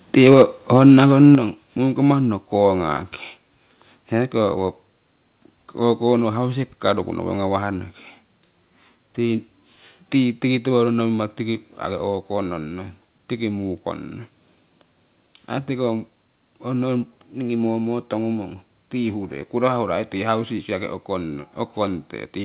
tii owo honna ngong nono mukamarono kongaki heko o'ko nowo hausi kakaruk nowo ngawahnoki tii tiki tiwo rono mimo yaki o'ko nomurong, tiki mukomurong. Ong ningii momo tongumong tii hure, kurahuro aii tii hausiki uukongte